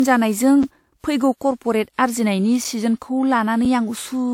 जानायजों फैगौ कर्प'रेट आर्जिनायनि सिजनखौ लानानै आं उसुखुथु